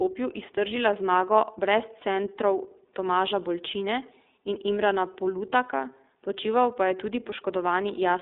Skopju iztržila zmago brez centrov Tomaža Bolčine in Imrana Polutaka, počival pa je tudi poškodovani